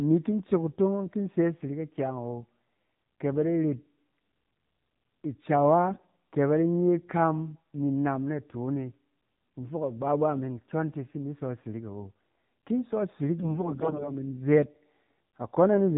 Imi ki in tse kutomong ki in sɛ asirik akyang awo, kɛ ba di ret acawa, kɛ ba di nye ikap ni nam naton e, in fok agbagba min kyɔng tɛ fin in sɔ asirik awo. Ki in sɔ sirik in fok agap irɔm'in zɛɛt. Akone yɔng ni zen